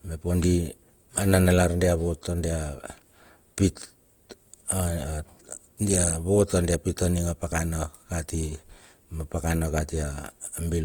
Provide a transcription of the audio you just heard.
dia vot taur dia pit aninga pakana kati a bilur